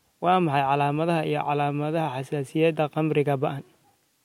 Waa maxay calaamadaha iyo calaamadaha xasaasiyadda khamriga ba'an?